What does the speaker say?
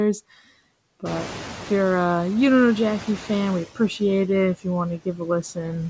but if you're a You Don't Know Jackie fan, we appreciate it. If you want to give a listen